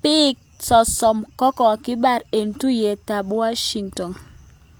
pik 30 kokokipar eng tuyet ap washiairaq